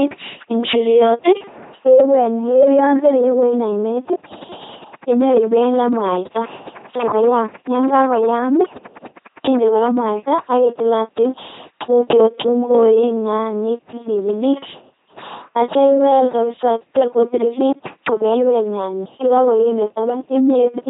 Injiryot ii ke ko yon keriibu en oinet ii, inyon ibel ak mwaita tor koyam, yon kagoyam, inde kora mwaita ak itilatil tuguk cheu: kitunguik, nyanyik, pilipiliik. Ak yeityo ibel kabisa to kobiririt, kobelbel nyanyik ye kagorur inde taban. Kimyet